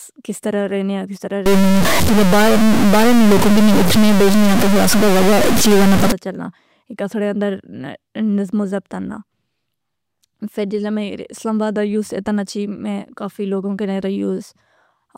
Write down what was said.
کس طرح رہنیاں کس طرح رہنے نیاں۔ جسلے باہرہ نے لوکوں کنیا اٹھنے بیجنے آں تہ فر آساں کا زیادہ چیزاں پتہ چلنا۔ ایک آساڑے اندر نظم و ضبط آنا۔ فر جسلے میں اسلامباد ا یوس اتنا اچھی میں کافی لوگوں کنے ریوس۔